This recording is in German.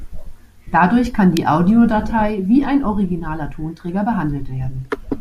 Dadurch kann die Audiodatei wie ein originaler Tonträger behandelt werden.